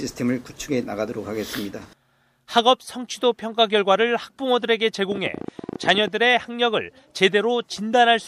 시스템을 구축해 나가도록 하겠습니다. 학업 성취도 평가 결과를 학부모들에게 제공해 자녀들의 학력을 제대로 진단할 수